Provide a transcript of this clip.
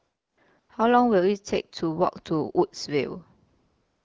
How Long Will IT Take to Walk to Woodsville